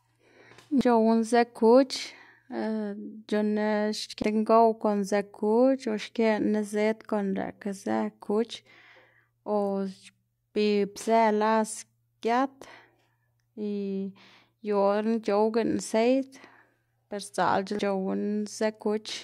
c̲h̲owná zë kuch c̲h̲unn- ná xkeꞌná ti ngow kon zë kuch, lox xkeꞌná nizëd kon lëꞌkga zë kuch o xbib zë las giat y yu orna c̲h̲owganá seid, ber sdzaꞌlc̲h̲a c̲h̲owná zë kuch.